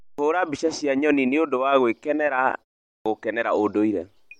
Kũhũra mbica cia nyoni nĩ ũndũ wa gwĩkenia gũkenera ũndũire.